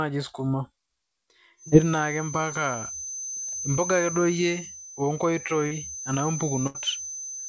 naaji skuma, netii naake mpaka mboga akeduo iyie o nkoitoi anashe mpukunot